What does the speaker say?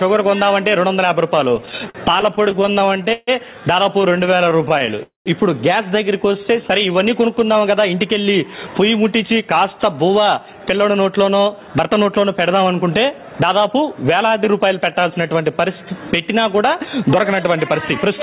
sugar కొందామంటే రెండు వందల యాభై రూపాయలు పాలపొడి కొందామంటే దాదాపు రెండు వేల రూపాయలు ఇప్పుడు గ్యాస్ దగ్గరికి వస్తే సరే ఇవన్నీ కొనుక్కుందాం కదా ఇంటికెళ్ళి పొయ్యి ముట్టించి కాస్త బువ్వ పిల్లోడి నోట్లోనో భర్త నోట్లోనో పెడదాం అనుకుంటే దాదాపు వేలాది రూపాయలు పెట్టాల్సినటువంటి పరిస్థితి పెట్టినా కూడా దొరకనటువంటి పరిస్థితి ప్రస్తుతం